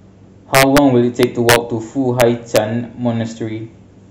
how long will it take to walk to Foo Hai Ch'an Monastery